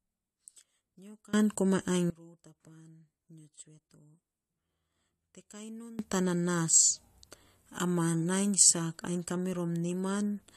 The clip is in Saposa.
Nyo kan komainy ainy rou ta pan. Nyo tsue to, te kainy non tana nas, ainy ma sak ainy kamirom niman,